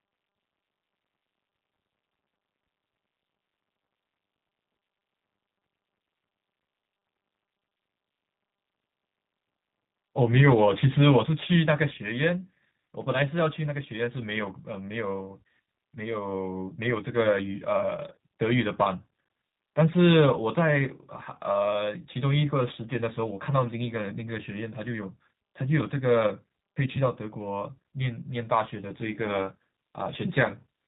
哦，没有哦，其实我是去那个学院，我本来是要去那个学院是没有呃没有没有没有这个语呃德语的班，但是我在呃其中一个时间的时候，我看到另一个另一个学院，他就有他就有这个可以去到德国念念大学的这一个啊、选项。